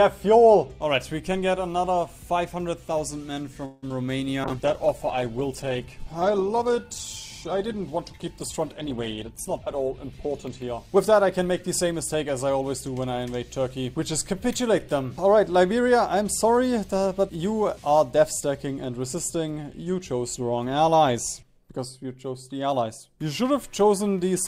have fuel! Alright, we can get another 500,000 men from Romania. That offer I will take. I love it. I didn't want to keep this front anyway. It's not at all important here. With that, I can make the same mistake as I always do when I invade Turkey, which is capitulate them. All right, Liberia, I'm sorry, uh, but you are death stacking and resisting. You chose the wrong allies because you chose the allies. You should have chosen the